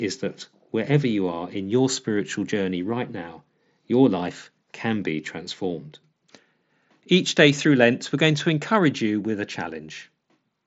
is that wherever you are in your spiritual journey right now, your life can be transformed. Each day through Lent, we're going to encourage you with a challenge.